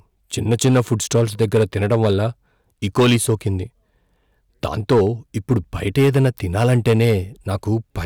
చిన్న చిన్న food stalls దగ్గర తినడం వల్ల ఇకోలీ సోకింది. దాంతో ఇప్పుడు బయట ఏదైనా తినాలంటేనే నాకు